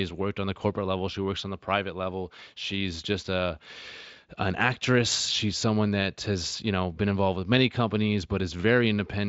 has worked on the corporate level. She works on the private level. She's just a an actress. She's someone that has, you know, been involved with many companies, but is very independent.